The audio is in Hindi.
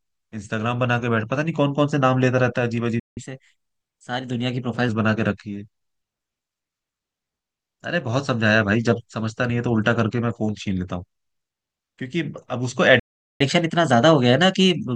इंस्टाग्राम बना के बैठ पता नहीं कौन कौन से नाम लेता रहता है अजीब अजीब से सारी दुनिया की प्रोफाइल्स बना के रखी है अरे बहुत समझाया भाई जब समझता नहीं है तो उल्टा करके मैं फोन छीन लेता हूँ क्योंकि अब उसको एडिक्शन इतना ज्यादा हो गया है ना कि